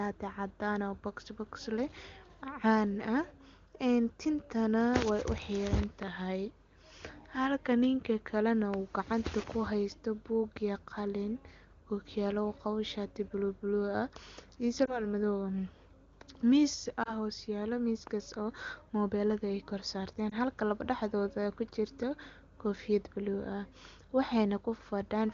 shatii cadan ah oo bokis bokis ah macan ah ,tintana waay u xirantahay .Halka ninka kalena uu gacanta kuhesto buug iyo qalin okiyalo uu qawo ,shatii bulug ah surwal madow ah, miz ayaa hoos yala oo mobilada ay kor sartan oo labadaxdodha ay kujirta kofiyad buluu ah waxeyna kufadan